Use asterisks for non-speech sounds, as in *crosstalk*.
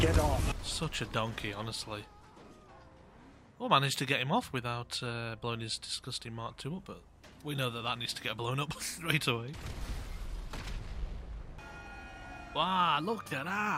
Get off! Such a donkey, honestly. Well, managed to get him off without uh, blowing his disgusting Mark II up, but we know that that needs to get blown up straight *laughs* away. Wow, look at that!